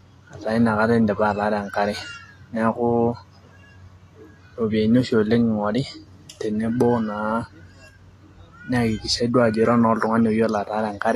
inakata indipa ataara enkkare tenebo na niakikishae ajo iyolo ataara enkare